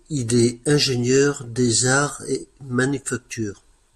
il est ingénieur des Arts et Manufactures.